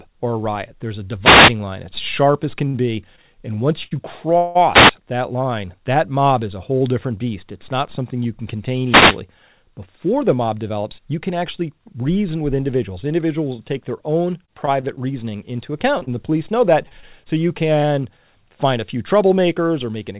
or a riot. There's a dividing line. It's sharp as can be. And once you cross that line, that mob is a whole different beast. It's not something you can contain easily. Before the mob develops, you can actually reason with individuals. Individuals take their own private reasoning into account, and the police know that. So you can find a few troublemakers or make an